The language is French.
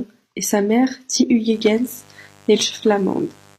et sa mère, Tilly Huygens, est belge flamande.